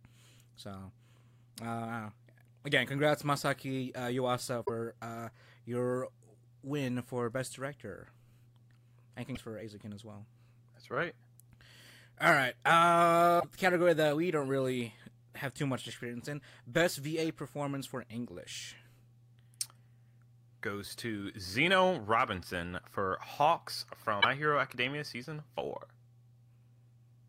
So, uh, again, congrats Masaki uh, Yuasa for uh, your win for best director, and congrats for Eizouken as well. That's right. All right, uh, category that we don't really have too much experience in: best VA performance for English goes to Zeno Robinson for Hawks from My Hero Academia season four.